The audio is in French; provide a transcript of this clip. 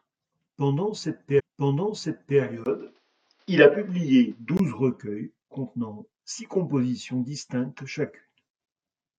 Pendant cette période, il a publié douze recueils contenant six compositions distinctes chacune.